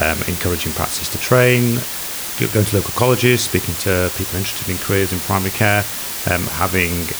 um, encouraging practices to train, going to local colleges, speaking to people interested in careers in primary care, um, having